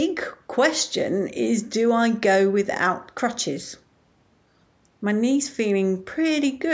question is do I go without crutches? My knee's feeling pretty good,